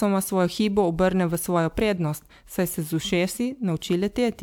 svojo hibo obrne v svojo prednost, saj se z ušesi nauči leteti.